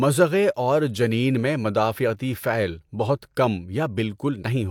مضغے اور جنین میں مدافعتی فعل بہت کم یا بالکل نہیں